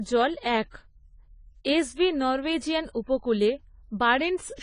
জল এক। এসভি নরওয়েজিয়ান উপকূলে, বারেন্টস